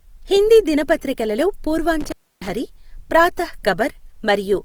హిందీ దినపత్రికలలో పూర్వాంచల్ ప్రహరీ, ప్రాతః ఖబర్ మరియు